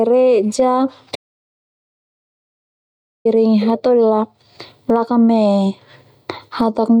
gereja iringi hatoli la lakame hatak